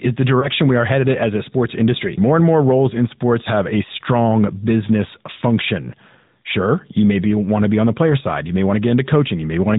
is the direction we are headed as a sports industry. More and more roles in sports have a strong business function. Sure, you may be, want to be on the player side. You may want to get into coaching. You may want to